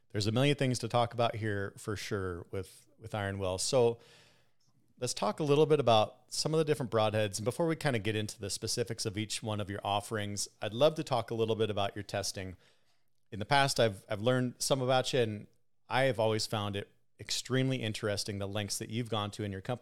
there's a million things to talk about here for sure with with Iron Will. So let's talk a little bit about some of the different broadheads. And before we kind of get into the specifics of each one of your offerings, I'd love to talk a little bit about your testing. In the past, I've I've learned some about you, and I have always found it extremely interesting the lengths that you've gone to and your